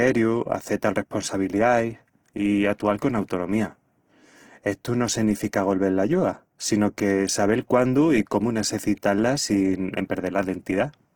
criteriu, acetal responsabiliais i atual con autonomía... Estu no senifica golvel l'ayúa, sino que sabel quándu i cómu nessecitá-la sin en perdel la dentidá.